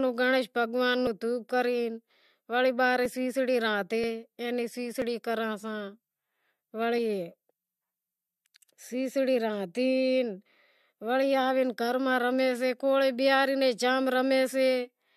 نوں گنڑیش بھگوان نو دھوپ کرے وڑی کیچڑی رادھے وری کھیسڑی کھاوراڑاں وڑی کھیسڑی ردھی وڑی آوی گھر میں رمی سے